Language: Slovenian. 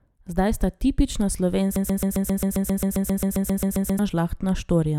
Zdaj sta tipična slovenska Ena žlahtna štorija.